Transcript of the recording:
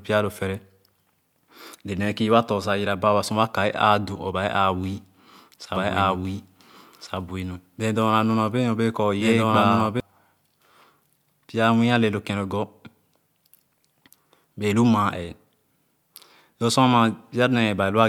pya lo fɛrɛ a nee kiiwatɔ̃ sa yera baa sor waka éèh ää du or ba ëëh ää wii sa buì nor ye dorna nu naa bee kor ìyee gbaa pya nwii a le lokèn logor i bee lu ma ɛh lo so ama pya nee ba iva